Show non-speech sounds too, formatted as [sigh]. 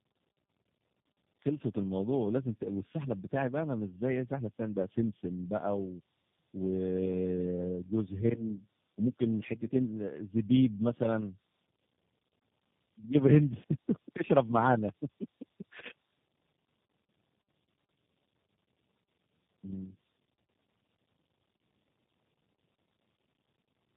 خلصت الموضوع لازم ت... والسحلب بتاعي بقى انا مش زي سحلب تاني ده سمسم بقى و... وجوز هند وممكن حتتين آه، زبيب مثلا جيب هند [laughs] تشرب معانا مم،